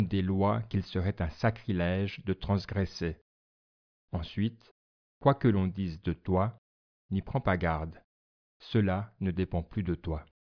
des lois qu'il serait un sacrilège de transgresser. Ensuite, quoi que l'on dise de toi, n'y prends pas garde. Cela ne dépend plus de toi.